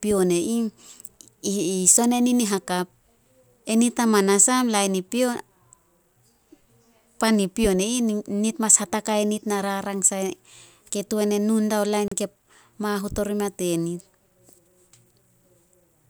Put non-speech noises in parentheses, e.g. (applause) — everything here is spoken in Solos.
pion e ih, (hesitation) i sone ninih hakap. E nit amanas am lain i pion, pan i pion e ih, nit mas hatatkai nit na rarang (unintelligible) ke tuan e nu diao lain ke mahut ori mea tenit.